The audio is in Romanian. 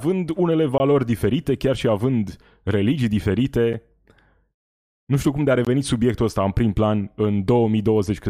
având unele valori diferite, chiar și având religii diferite, nu știu cum de a revenit subiectul ăsta în prim plan în 2020. Credeam